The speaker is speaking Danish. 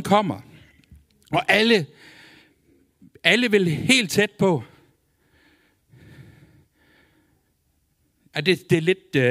kommer. Og alle, alle vil helt tæt på. At det, det, er lidt, øh,